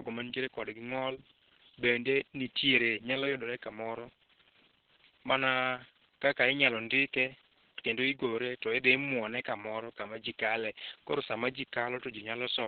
man tiere kod ng'ol bende nitiere nyalo yudore kamoro mana kaka inyalondike kendo igore to idhi imuone kamor kama ji kae koro sama ji kalo to ji nyalo somo